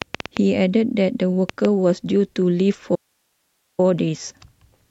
he added that the worker was due to leave for four days